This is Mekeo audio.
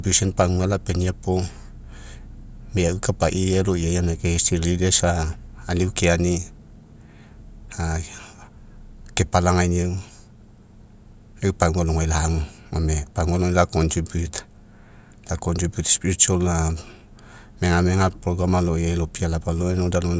pagua lapenia puo, meau kapai aloiai, gaina kai aniu keani, kepalagainiau, lau eu pagua alogai lagu. Gome pagua alogai, la megamega aloiai lopia